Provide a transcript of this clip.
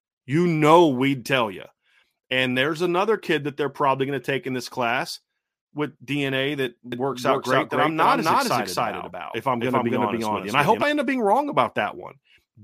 You know, we'd tell you. And there's another kid that they're probably going to take in this class with DNA that works out great that I'm not as excited about, if I'm going to be honest with you. And I hope I end up being wrong about that one.